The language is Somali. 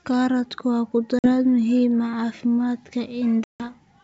Karootadu waa khudrad muhiim u ah caafimaadka indhaha.